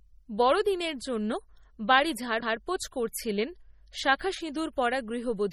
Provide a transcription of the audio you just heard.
বড়দিনের জন্য বাড়ি ঝাড়পোঁছ করছিলেন, শাখা সিঁদুর পরা গৃহবধূ,